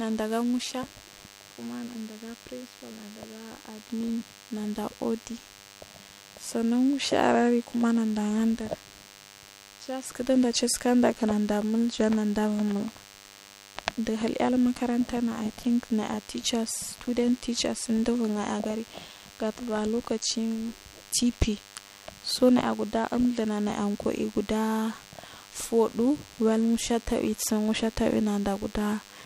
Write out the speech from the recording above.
naɗaga musha kuma naɗaga principal naɗaga musha kuma nadaga principal nadaga aɗimin uɗi sannan mushaar i naɗa gha dir kik ɗiɗa sikan ɗak naɗa mul jan nabur mu ɗuhir ar lu makaranta naya teachers student teacher sindubur luya aigari alocacin TP so naya guɗa umghu naya kwai guda fudu weu musha tawi su mushatawi,